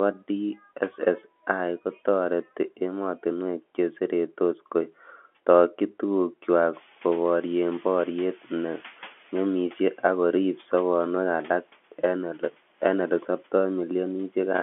DSSI, kotoreti emotinwek che seretos kotokyi tugukchwak koborien boriot neng'emisie, ak koriib sobonwek ak elesobtoi milioniek